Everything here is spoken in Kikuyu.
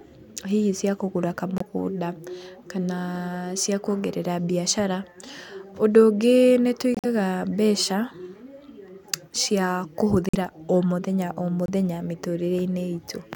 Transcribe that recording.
hihi cia kũgura kamugũnda, kana cia kuongerera mbiacara. Ũndũ ũngĩ nĩ tũigaga mbeca cia kũhũthĩra o mũthenya o mũthenya mĩtũrĩre-inĩ itũ.